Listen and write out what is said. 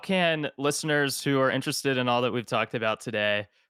can listeners who are interested in all that we've talked about today